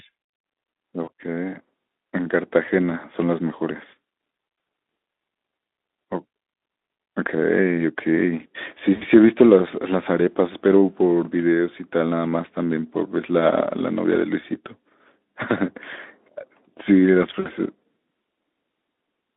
Ok. En Cartagena son las mejores. O- Ok, ok. Sí, sí, he visto las, las arepas, pero por videos y tal, nada más también por pues, la, la novia de Luisito. Sí, las presento.